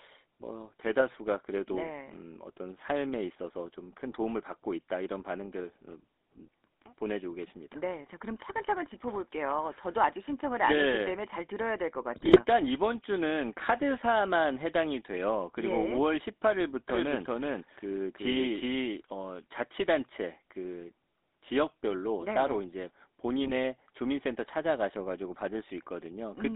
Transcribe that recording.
뭐 대다수가 그래도 네. 음, 어떤 삶에 있어서 좀 큰 도움을 받고 있다 이런 반응들 음, 보내주고 계십니다. 네, 자 그럼 차근차근 짚어볼게요. 저도 아직 신청을 안 네. 했기 때문에 잘 들어야 될 것 같아요. 일단 이번 주는 카드사만 해당이 돼요. 그리고 예. 5월 18일부터는 그지 어, 자치단체 그 지역별로 네네. 네. 따로 이제 본인의 주민센터 찾아가셔가지고 받을 수 있거든요. 그때도